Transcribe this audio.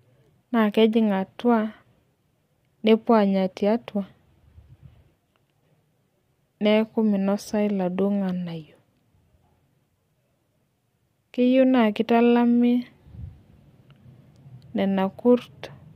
nas keninga atua nepuo aanya tiatua. neeku minosayu iladuoo ng'anayio. keyieu naa kitalami nena kurt,